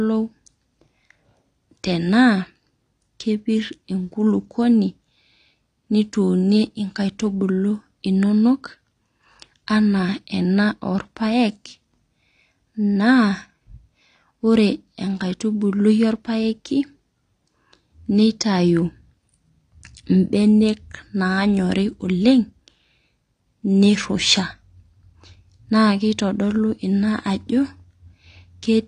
tenaa kepir enkulukuoni nituunie inkaitubulu ino ana ena oropaek na ore enkaitubulu orpaeki nitau inbenek nanyori oleng' nirusha. naa kitadolu ina ajo